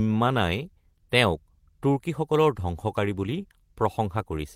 তিম্মানাই তেওঁক তুৰ্কীসকলৰ ধ্বংসকাৰী বুলি প্ৰশংসা কৰিছিল।